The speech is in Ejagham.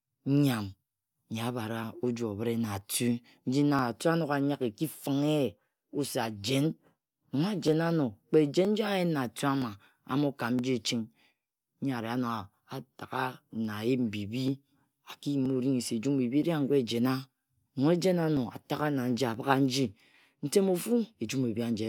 nyam n-nyi a bhara oju o bhre oju o bhre na etu. Nji na etu a nog anyak e ki finghe ye wut se ajen. Nong ajena ano kpe jen nji a yen na atu ama, a mokam nji eching. Nyi a ri amo a taga na eyim mbi bhi. A ki yim wa oringha se e yim mbi bhi bhi ri ago bhi jena. Nong ejana ano. A tagha na nji, a bhi ga nyi. Ntem ofu, ejum ebhi eji